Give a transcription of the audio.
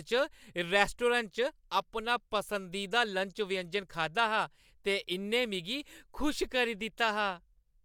च रैस्टोरैंट च अपना पसंदीदा लंच व्यंजन खाद्धा हा, ते इʼन्नै मिगी खुश करी दित्ता हा।